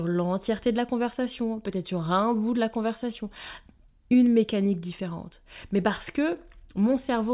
l'entièreté de la conversation, peut-être sur un bout de la conversation, une mécanique différente. Mais parce que mon cerveau